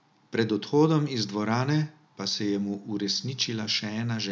Pred odhodom iz dvorane pa se je mu uresničila še ena